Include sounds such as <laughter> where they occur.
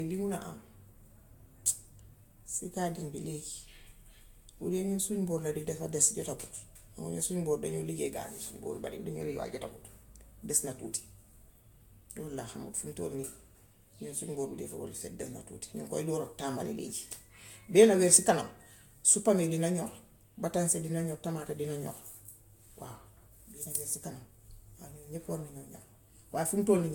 liñ mun a am si karce bi lii. Bu dee ñun suñ bor bi defaa des jotab. Xam nga ñun suñ doom yi liñoo liggéey gàmbi si nguur bariwul li ñuy lii gaa jotagut. Des na tuuti. Lool laa xamut fum toll nii <unintelligible> ñuŋ koy door a tàmbali léegi. Benna weer si kanam suppome dina ñor, batañse dina ñor, tamaate dina ñor waaw, benna weer si kanam. Waaw ñoom ñépp war na ñoo ñor waaye fim tollu nii